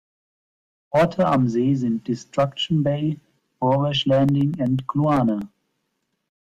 Orte am See sind Destruction Bay, Burwash Landing und Kluane.